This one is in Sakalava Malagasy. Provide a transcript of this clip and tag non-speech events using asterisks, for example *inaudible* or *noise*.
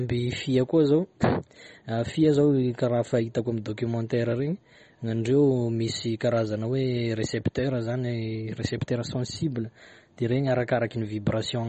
samby fia koa zao *noise* *hesitation* fia zao kara fahitako amin'ny documentaire regny, gn'andreo misy karazana hoe récepteur zany *hesitation* récepteur sensible, de regny arakaraky ny vibration